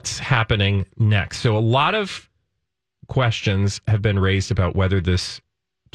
happening next. So a lot of questions have been raised about whether this